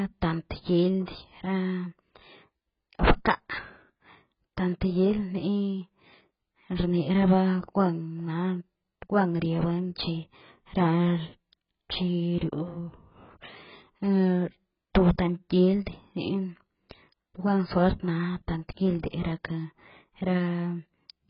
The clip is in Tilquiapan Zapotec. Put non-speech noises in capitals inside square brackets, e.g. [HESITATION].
tielgd, ra ofrka', tanteyelni rnieraba wan- wanriagrench rarkirio' [HESITATION] tontatield gwan suertnaꞌ tguildꞌ gueraka, ra